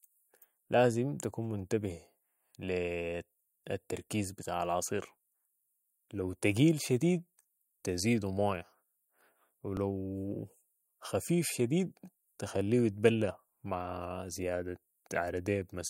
لازم تكون منتبه لي التركيز بتاع العصير لو تقيل شديد تزيدو موية و لو خفيف شديد تخليو يتبلة مع زيادة عرديب